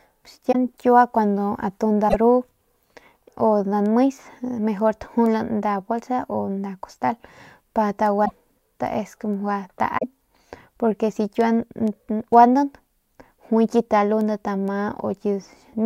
pus kian kiua kun atu nda dru u nda nmes mejor tajulan nda bolsa o nda costal pa taguan teskua taguan porque si kiua nuanan juay kit talundat amadat o